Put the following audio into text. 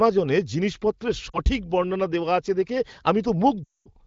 আমাজনে জিনিসপত্রের সঠিক বর্ণনা দেওয়া আছে দেখে আমি তো মুগ্ধ!